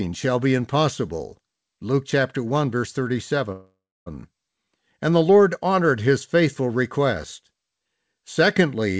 shall be impossible. Luke chapter 1 verse 37. And the Lord honored his faithful request. Secondly,